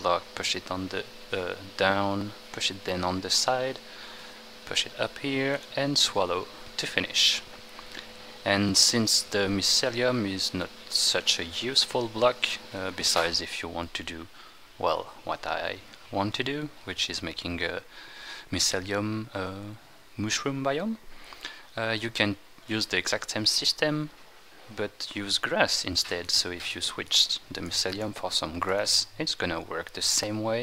block push it on the uh, down, push it then on the side, push it up here and swallow to finish. And since the mycelium is not such a useful block, uh, besides if you want to do, well, what I want to do, which is making a mycelium uh, mushroom biome, uh, you can use the exact same system but use grass instead so if you switch the mycelium for some grass it's gonna work the same way